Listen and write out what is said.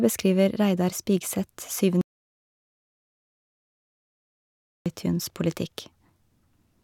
beskriver Reidar Spigseth, syvende iTunes-politikk.